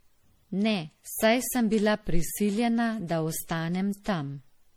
Ne, saj sem bila prisiljena, da ostanem tam.